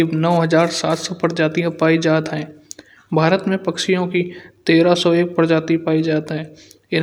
नौ हजार सात सौ प्रजातिया पाइ जात ह। भारत म पक्षियो की एक हजार तीन सौ एक प्रजातिया पाइ जात ह